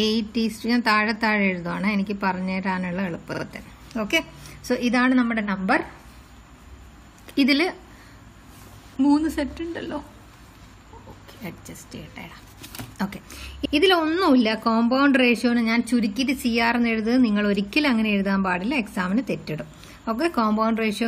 eight is to ഞാൻ താഴെ താഴെ എഴുതുവാണ് എനിക്ക് പറഞ്ഞു തരാനുള്ള എളുപ്പത്തിൽ ഓക്കെ സോ ഇതാണ് നമ്മുടെ നമ്പർ ഇതിൽ മൂന്ന് സെറ്റ് ഉണ്ടല്ലോ ഓക്കെ അഡ്ജസ്റ്റ് ചെയ്യട്ടെ ഓക്കെ ഇതിലൊന്നുമില്ല കോമ്പൗണ്ട് റേഷ്യോന് ഞാൻ ചുരുക്കിയിട്ട് സി ആർ എന്ന് എഴുതുന്നത് നിങ്ങൾ ഒരിക്കലും അങ്ങനെ എഴുതാൻ പാടില്ല എക്സാമിന് തെറ്റിടും ഓക്കെ കോമ്പൗണ്ട് റേഷ്യോ